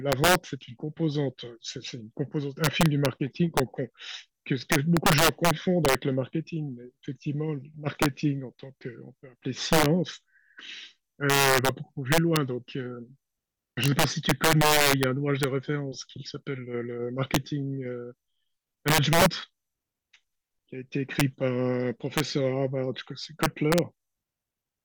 La vente, c'est une composante, c'est c'est une composante infime du marketing qu'on- qu'on- que, que beaucoup de gens confondent avec le marketing. Mais effectivement, le marketing en tant que, on peut appeler science, euh, va beaucoup plus loin. Donc, euh, je ne sais pas si tu connais, il y a un ouvrage de référence qui s'appelle le, le Marketing euh, Management, qui a été écrit par un professeur à Harvard, je crois que c'est Kotler,